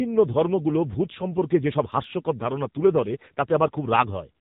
বিভিন্ন ধর্মগুলো ভূত সম্পর্কে যেসব হাস্যকর ধারণা তুলে ধরে তাতে আমার খুব রাগ হয়।